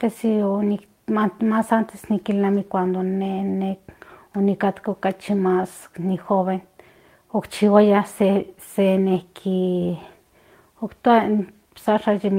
antes nikilnamiki cuando ine onikajka mas muy joven okchihuaya se nijki otoaya puas ashan yi